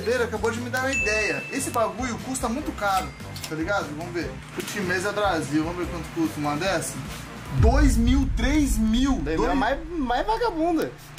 pedreiro acabou de me dar uma ideia. Esse bagulho custa muito caro, tá ligado? Vamos ver. Ultimeza é Brasil, vamos ver quanto custa uma dessa? 2 mil, 3 mil. 2 é mais, mais vagabunda.